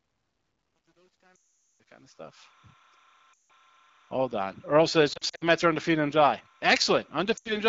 like that because of those kind that kind of stuff. Hold on. Earl says, just say Mets are undefeated and July. Excellent. Undefeated and